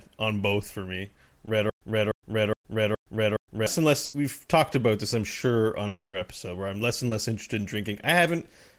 on both for me, red or less and less. We've talked about this, I'm sure, on episode where I'm less and less interested in drinking. I haven't